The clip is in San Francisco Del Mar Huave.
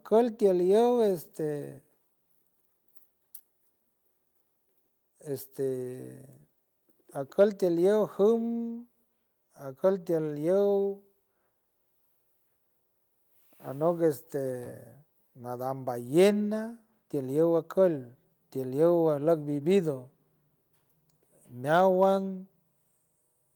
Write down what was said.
acool tiel yel este, este acol tiel yel jum, acol tiel yel anow este nadam ballena, tiel yel acowl, tieley alok vivido neawal